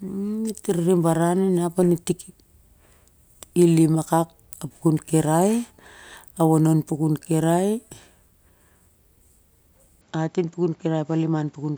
mit rere baran on i tik aka, i lim akak a pukun kirai ah liman pukun